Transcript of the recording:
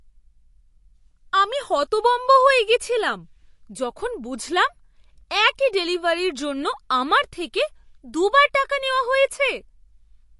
আমি হতভম্ব হয়ে গেছিলাম যখন বুঝলাম একই ডেলিভারির জন্য আমার থেকে দুবার টাকা নেওয়া হয়েছে!